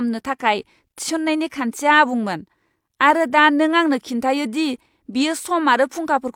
खालामनो थाखाय थिसननायनि खान्थिया आबुंमोन, आरो दा नों आंनो खिन्थायो दि बेयो सम आरो फुंखाफोरखौ